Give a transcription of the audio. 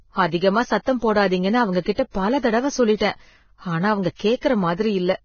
அதிகமா சத்தம் போடாதீங்கனு அவங்ககிட்ட பல தடவ சொல்லிட்டேன், ஆனா அவங்க கேக்கற மாதிரி இல்ல.